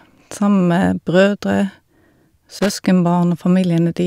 Sammen med brødre, søskenbarn og familiene